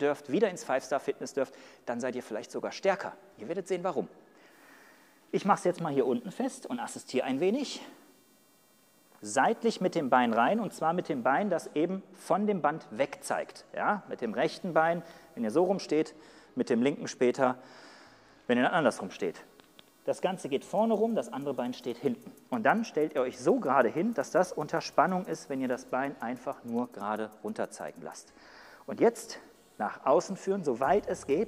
dürft, wieder ins Five-Star-Fitness dürft, dann seid ihr vielleicht sogar stärker. Ihr werdet sehen, warum. Ich mache es jetzt mal hier unten fest und assistiere ein wenig. Seitlich mit dem Bein rein und zwar mit dem Bein, das eben von dem Band weg zeigt. Ja, mit dem rechten Bein, wenn ihr so rumsteht, mit dem linken später, wenn ihr dann andersrum steht. Das Ganze geht vorne rum, das andere Bein steht hinten. Und dann stellt ihr euch so gerade hin, dass das unter Spannung ist, wenn ihr das Bein einfach nur gerade runter zeigen lasst. Und jetzt nach außen führen, soweit es geht.